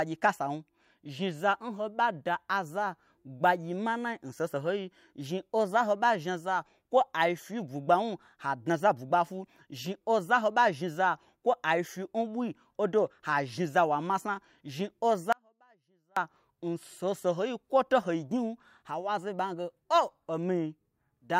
kasam zhniza nho ɓa daza gbagyi manai n sohosohoi zhni oza n ho ɓai zhni aza kwo ai fyi n bwugbawnu ha dnaza bwugba fwu. zhni oza n woɓa zhni aza kwo ai fyi n ɓui ha zhni za wa masna zhni oza n sohosohoi kwoto hoi gnyim ha wo aza ɓai gna omi da